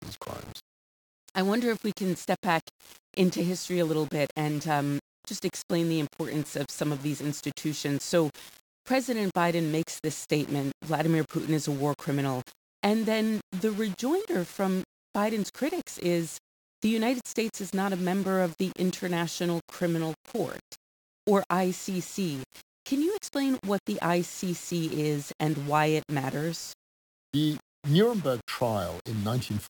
these crimes. I wonder if we can step back into history a little bit and um, just explain the importance of some of these institutions. So, President Biden makes this statement Vladimir Putin is a war criminal. And then the rejoinder from Biden's critics is the United States is not a member of the International Criminal Court or ICC. Can you explain what the ICC is and why it matters? The Nuremberg trial in